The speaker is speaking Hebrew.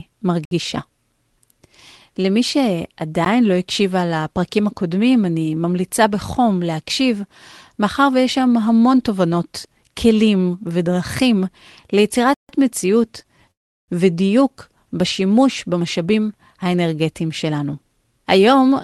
מרגישה? למי שעדיין לא הקשיבה לפרקים הקודמים, אני ממליצה בחום להקשיב, מאחר ויש שם המון תובנות, כלים ודרכים ליצירת מציאות ודיוק בשימוש במשאבים האנרגטיים שלנו. היום אני